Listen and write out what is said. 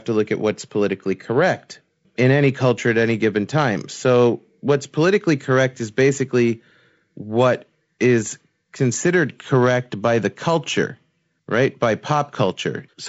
to look at what's politically correct in any culture at any given time. So what's politically correct is basically what is considered correct by the culture, right? By pop culture. So